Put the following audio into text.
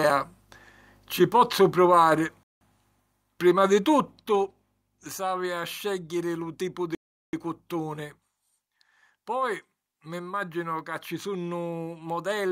Ci pozzu pruvari. Prima di tuttu, s'havi a scègghiri lu tipu di cuttuni. Poi mi mmàginu ca ci sunnu modelli